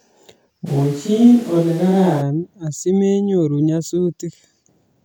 Mwechi olekararan asimenyoru nyasutik